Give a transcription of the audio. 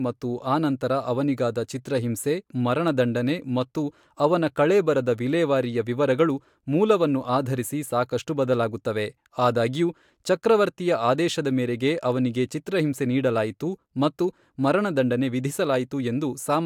ಮತ್ತು ಆನಂತರ ಅವನಿಗಾದ ಚಿತ್ರಹಿಂಸೆ, ಮರಣದಂಡನೆ ಮತ್ತು ಅವನ ಕಳೇಬರದ ವಿಲೇವಾರಿಯ ವಿವರಗಳು, ಮೂಲವನ್ನು ಆಧರಿಸಿ ಸಾಕಷ್ಟು ಬದಲಾಗುತ್ತವೆ, ಆದಾಗ್ಯೂ ಚಕ್ರವರ್ತಿಯ ಆದೇಶದ ಮೇರೆಗೆ ಅವನಿಗೆ ಚಿತ್ರಹಿಂಸೆ ನೀಡಲಾಯಿತು ಮತ್ತು ಮರಣದಂಡನೆ ವಿಧಿಸಲಾಯಿತು ಎಂದು